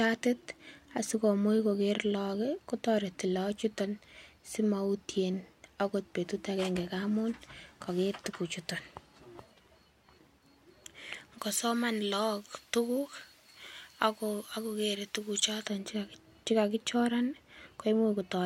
chatit asikomuch koker lagok ii kotoreti lagochuton simautien akot betut akenge ngamun kaker tuguchuton, ngosoman lagok tukuk ak kokere tukuchoton che kakichoran ii, koimuch kotoret